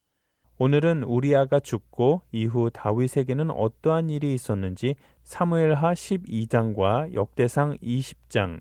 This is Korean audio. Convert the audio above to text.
오늘은 우리아가 죽고 이후 다윗에게는 어떠한 일이 있었는지 사무엘하 12장과 역대상 20장